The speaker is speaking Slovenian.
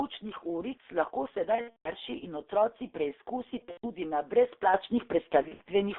učnih uric lahko sedaj starši in otroci preizkusite tudi na brezplačnih predstavitvenih